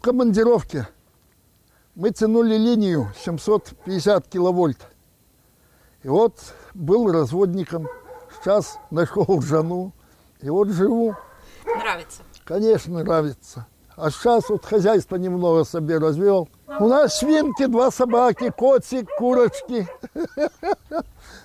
командировке. Мы тянули линию 750 киловольт. И вот был разводником, сейчас нашел жену, и вот живу. Нравится? Конечно, нравится. А сейчас вот хозяйство немного себе развел. У нас свинки, два собаки, котик, курочки.